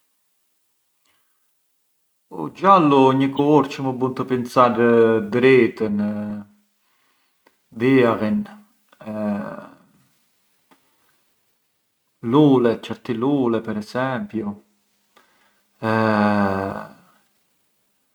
Pë kullacjon forsi më përqen më shumë të ngrënit të tëmbël, però na u kit diçidirja u, haja sempri sallit, përçë na më fton një xhilat, o una pizza u të skartar sempri la pizza, ngë jan dubbi te kji shurbes, tant’è se kur vejëm te skolla e hijëm te u bar, hijëm me l’idea se kish mirrjëm kornetin e pran mirrjëm i calzoni fritti e shurbise çë l’ashtu